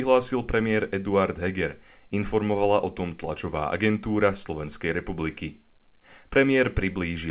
vyhlásil premiér Eduard Heger. Informovala o tom tlačová agentúra Slovenskej republiky. Premiér priblížil.